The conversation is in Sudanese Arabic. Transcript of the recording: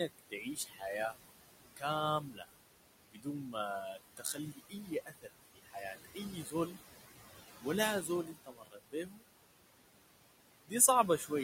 انك تعيش حياة كاملة بدون ما تخلي اي اثر في حياة اي زول ولا زول انت مرت بيهو دي صعبة شوية،